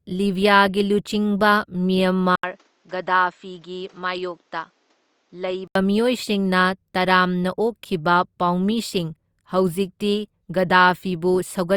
ꯂꯤꯕ꯭ꯌꯥꯒꯤ ꯂꯨꯆꯤꯡꯕ ꯃ꯭ꯌꯝꯃꯔ ꯒꯗꯥꯐꯤꯒꯤ ꯃꯥꯢꯌꯣꯛꯇ ꯂꯩꯕ ꯃꯤꯑꯣꯏꯁꯤꯡꯅ ꯇꯔꯥꯝꯅ ꯑꯣꯛꯈꯤꯕ ꯄꯥꯎꯃꯤꯁꯤꯡ ꯍꯧꯖꯤꯛꯇꯤ ꯒꯗꯥꯐꯤꯕꯨ